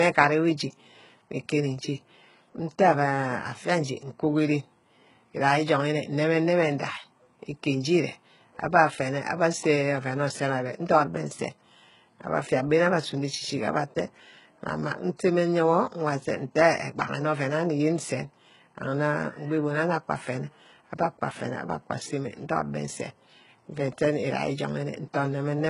agad ye nte affia nje nku ke ren. irai ijurine înem-neme idai. nke nje ire abe fene abe ase oven orchan abe ndot nchen. igaha abe nte ashishigi abbe atte. mmama nseme nyor wor achen nte eh eh gbagi oven orchan ba ubon abe aka fene. aba ka fene aka seme ndot'be nchane. iria junine nuan nton îneme